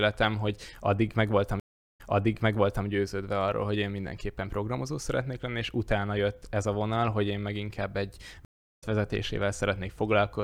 életem, hogy addig meg voltam győződve arról, hogy én mindenképpen programozó szeretnék lenni, és utána jött ez a vonal, hogy én meg inkább egy vezetésével szeretnék foglalkozni,